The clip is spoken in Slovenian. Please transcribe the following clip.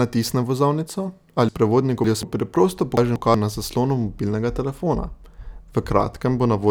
natisne vozovnico ali jo sprevodniku preprosto pokaže na zaslonu mobilnega telefona, v kratkem bo na